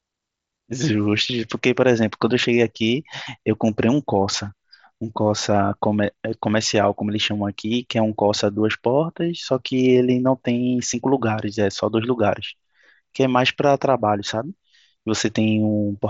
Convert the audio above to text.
Justo, porque, por exemplo, quando eu cheguei aqui, eu comprei um Corsa, um Corsa come- eh, comercial, como eles chamam aqui, que é um Corsa duas portas, só que ele não tem cinco lugares, é só dois lugares, que é mais para trabalho, sabe? Você tem um